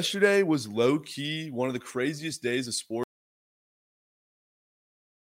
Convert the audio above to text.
Yesterday was low key, one of the craziest days of sports Low